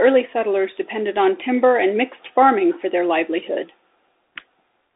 early settlers depended on timber and mixed farming for their livelihood.